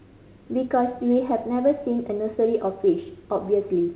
because we have never seen a nursery of fish obviously